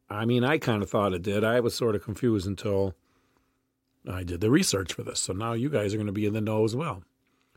I mean, I kind of thought it did. I was sort of confused until I did the research for this. So now you guys are going to be in the know as well.